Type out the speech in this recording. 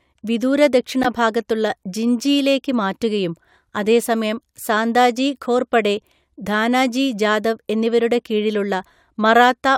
വിദൂരദക്ഷിണഭാഗത്തുള്ള ജിൻജിയിലേക്ക് മാറ്റുകയും അതേസമയം സാന്താജി ഘോർപഡെ, ധാനാജി ജാദവ് എന്നിവരുടെ കീഴിലുള്ള മറാത്താ